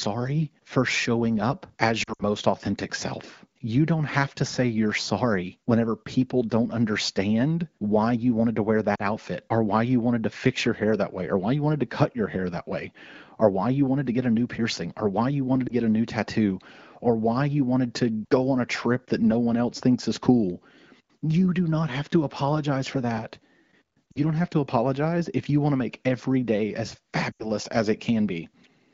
sorry for showing up as your most authentic self. You don't have to say you're sorry whenever people don't understand why you wanted to wear that outfit or why you wanted to fix your hair that way or why you wanted to cut your hair that way or why you wanted to get a new piercing or why you wanted to get a new tattoo or why you wanted to go on a trip that no one else thinks is cool. You do not have to apologize for that. You don't have to apologize if you want to make every day as fabulous as it can be.